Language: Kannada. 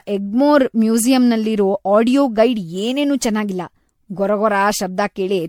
ಎಗ್ಮೋರ್ ಮ್ಯೂಸಿಯಮ್ಮಲ್ಲಿರೋ ಆಡಿಯೋ ಗೈಡ್‌ ಏನೇನೂ ಚೆನಾಗಿಲ್ಲ, ಗೊರಗೊರ ಶಬ್ದ ಕೇಳಿ